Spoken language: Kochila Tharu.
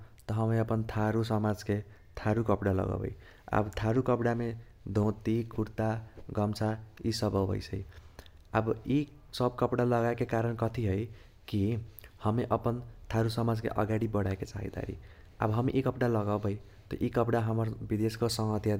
त हमे अपन थारु समाजके थारु कपडा लगबै। आब थारु कपडामे धोती कुर्ता गम्छा इसब अबैसै । आब इसब कपडा लगाएके कारण कथी है कि हमे अपन थारु समाजके अगाडि बढाएके चाहइतारी। आब हम इ कपका लगबै त इ कपका हमर बिदेशके संगहतिया